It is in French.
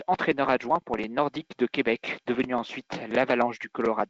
entraîneur-adjoint pour les Nordiques de Québec devenus ensuite l'Avalanche du Colorado.